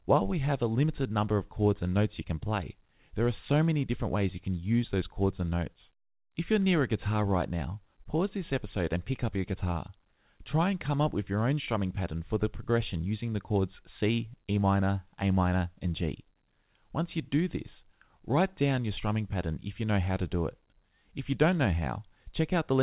While we have a limited number of chords and notes you can play, there are so many different ways you can use those chords and notes. If you're near a guitar right now, pause this episode and pick up your guitar. Try and come up with your own strumming pattern for the progression using the chords C, E minor, A minor, and G. Once you do this, write down your strumming pattern if you know how to do it. If you don't know how, check out the